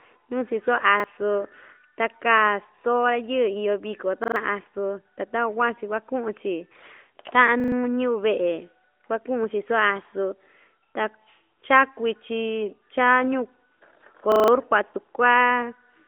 ñuꞌu‑chi soo azu takaa rayɨɨ iyo viko takuan azu ta takuan kuaꞌa‑chi kuakuꞌu‑chi taꞌan nuu ñiyɨvɨ veꞌe kuakuꞌun‑chi soo azu ta ss cha kuichin cha ñuꞌu color kuaꞌa tukua